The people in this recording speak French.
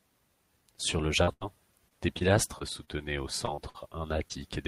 Sur le jardin, des pilastres soutenaient au centre un attique et des